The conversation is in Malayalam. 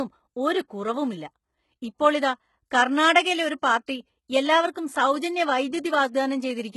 ഒരു കുറവും ഇല്ല; ഇപ്പോൾ ഇതാ കർണാടകയിലെ ഒരു പാർട്ടി എല്ലാവർക്കും സൗജന്യ വൈദ്യുതി വാഗ്ദാനം ചെയ്തിരിക്കുന്നു!